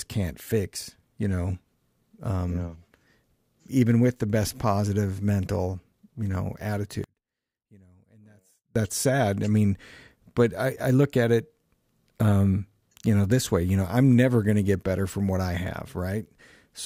can't fix. You know, um, yeah. even with the best positive mental you know attitude. You know, and right. that's that's sad. I mean, but I, I look at it. Um, you know, this way, you know, I'm never going to get better from what I have, right?